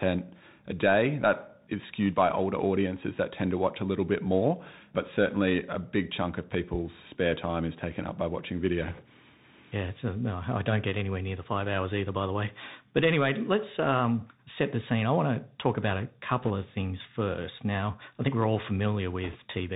a day. That is skewed by older audiences that tend to watch a little bit more, but certainly a big chunk of people's spare time is taken up by watching video yeah, it's a, uh, I don't get anywhere near the five hours either, by the way. But anyway, let's um, set the scene. I want to talk about a couple of things first. Now, I think we're all familiar with TV